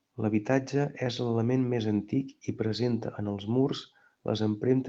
L'habitatge és l'element més antic i presenta en els murs les empremtes